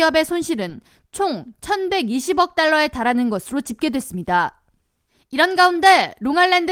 손실은 총 1120억 달러에 달하는 것으로 집계됐습니다. 이런 가운데 롱알랜드